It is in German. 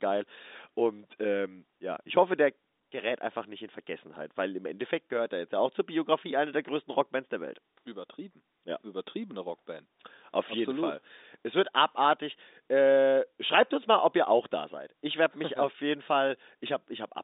geil. Und ähm, ja, ich hoffe, der gerät einfach nicht in Vergessenheit, weil im Endeffekt gehört er jetzt ja auch zur Biografie einer der größten Rockbands der Welt. Übertrieben. Ja. Übertriebene Rockband. Auf Absolut. jeden Fall. Es wird abartig. Äh, schreibt uns mal, ob ihr auch da seid. Ich werde mich auf jeden Fall, ich habe ich hab